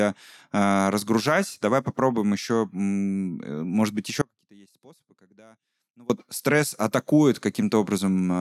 э, разгружать. Давай попробуем еще, э, может быть, еще вот, стресс атакует каким-то образом